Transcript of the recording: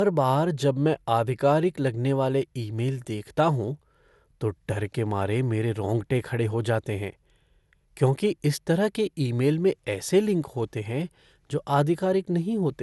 बार जब मैं आधिकारिक लगने वाले ईमेल देखता हूँ तो डर के मारे मेरे रोंगटे खड़े हो जाते हैं क्योंकि इस तरह के ईमेल में ऐसे लिंक होते हैं जो आधिकारिक नहीं होते।